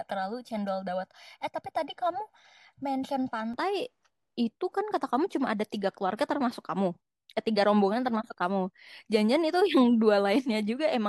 terlalu cendol dawet. Eh, tapi tadi kamu mention pantai itu kan kata kamu cuma ada tiga keluarga termasuk kamu. Eh, tiga rombongan termasuk kamu. Jangan-jangan itu yang dua lainnya juga emang